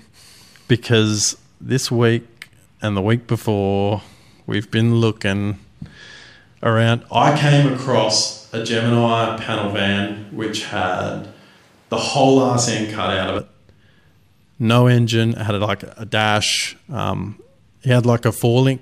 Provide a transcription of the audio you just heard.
Because this week and the week before, we've been looking around. I came across a Gemini panel van which had the whole ass end cut out of it. No engine, it had like a dash, um, he had like a four link